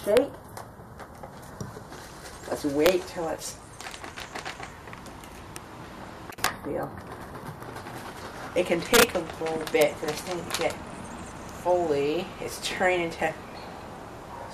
shake. Let's wait till it's it can take a little bit for this thing to get fully. It's turning into